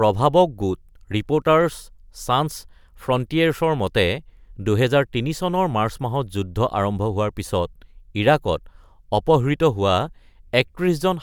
প্ৰভাৱক গোট reporters sans ফ্ৰন্টিয়েৰছৰ মতে, ২০০৩ চনৰ মাৰ্চ মাহত যুদ্ধ আৰম্ভ হোৱাৰ পিছত ইৰাকত অপহৃত হোৱা ৩১ জন